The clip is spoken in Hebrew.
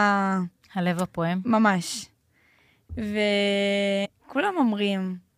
הלב הפועם. ממש. וכולם אומרים,